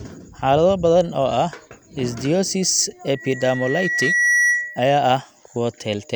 Xaalado badan oo ah ichthyosis epidermolytic (EI) ayaa ah kuwo teel-teel